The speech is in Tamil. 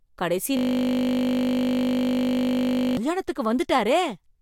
கடைசி கல்யாணத்துக்கு வந்துட்டாரே!